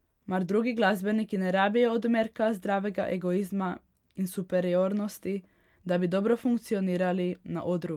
Mar drugi glasbeniki ne rabijo odmerka zdravega egoizma in superiornosti, da bi dobro funkcionirali na odru?